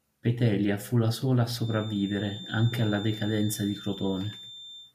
Petelia fu la sola a sopravvivere anche alla decadenza di Crotone.